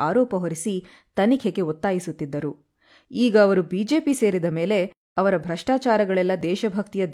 ಆರೋಪ ಹೊರಿಸಿ ತನಿಖೆಗೆ ಒತ್ತಾಯಿಸುತ್ತಿದ್ದರು ಈಗ ಅವರು ಬಿಜೆಪಿ ಸೇರಿದ ಮೇಲೆ ಅವರ ಭ್ರಷ್ಟಾಚಾರಗಳೆಲ್ಲ ದೇಶಭಕ್ತಿಯ